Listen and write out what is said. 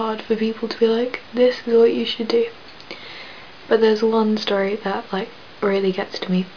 hard for people to be like this is what you should do but there's one story that like really gets to me